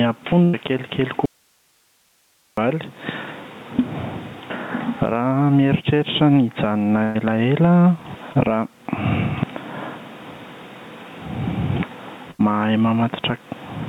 ampondra kelikely soavaly. Raha mieritreritra ny hijanona elaela aho an raha- Mahay mamatotra